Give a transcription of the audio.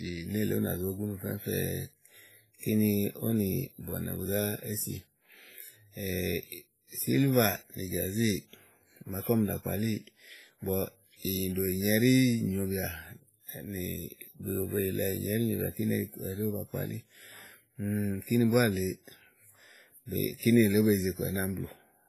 nèlèe ú nà zó gunù fɛfɛ́ kini ówò nì bɔ̀nɛ̀ bu zé si. Sìlvà nì gàzéè máaké ɔmi zá kpalíì, ìnyìɖò ìnyi ɛɖi nyòobìà, úni bùyòvoè ílɛ ɛɖi nyòo bìà kìni búá ówo ba kpalí, kíni búá lèee, kìni èle ówò be yize iku ɛnɛ̀ àámi blù